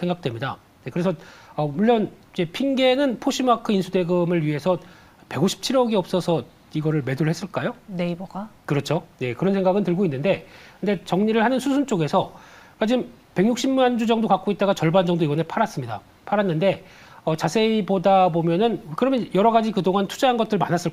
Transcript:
생각됩니다. 네, 그래서 어, 물론 이제 핑계는 포시마크 인수대금을 위해서 157억이 없어서 이거를 매도를 했을까요? 네이버가 그렇죠. 네 그런 생각은 들고 있는데 근데 정리를 하는 수순 쪽에서 그러니까 지금 160만 주 정도 갖고 있다가 절반 정도 이번에 팔았습니다. 팔았는데 어, 자세히 보다 보면은 그러면 여러 가지 그동안 투자한 것들 많았을